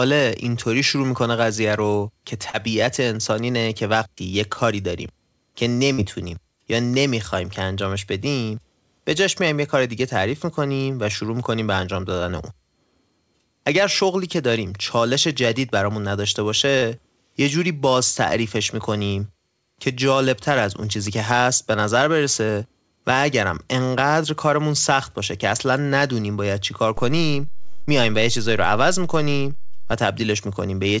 مقاله اینطوری شروع میکنه قضیه رو که طبیعت انسانینه که وقتی یه کاری داریم که نمیتونیم یا نمیخوایم که انجامش بدیم به جاش میایم یه کار دیگه تعریف میکنیم و شروع میکنیم به انجام دادن اون اگر شغلی که داریم چالش جدید برامون نداشته باشه یه جوری باز تعریفش میکنیم که جالبتر از اون چیزی که هست به نظر برسه و اگرم انقدر کارمون سخت باشه که اصلا ندونیم باید چیکار کنیم میایم و یه چیزایی رو عوض میکنیم و تبدیلش میکنیم به یه